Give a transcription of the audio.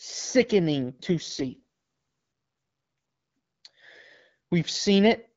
sickening to see. We've seen it